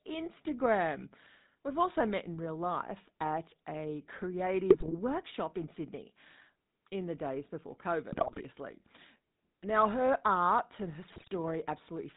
Instagram. We've also met in real life at a creative workshop in Sydney in the days before COVID, obviously. Now, her art and her story absolutely